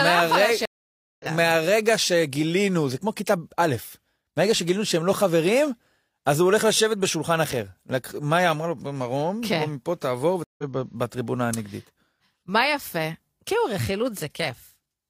לא יכול לשבת איתה. מהרגע שגילינו, זה כמו כיתה א', מהרגע שגילינו שהם לא חברים, אז הוא הולך לשבת בשולחן אחר. מאיה אמרה לו, מרום, כן. בוא מפה תעבור ותשב בטריבונה הנגדית. מה יפה? כאילו רכילות זה כיף.